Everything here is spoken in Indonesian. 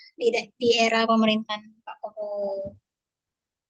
di, da- di era pemerintahan Pak Prabowo.